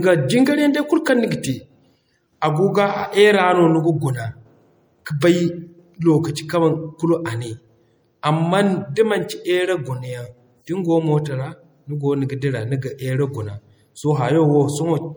jingar yaŋ day kulu kaŋ niga te, Agoga heura no niga guna ka bay lokaci kaŋ kulu a ne. Amman da manci heura guna yaŋ din goo Mooto ra ni goono ga dira niga heura guna. Sohõ hayo wo sohõ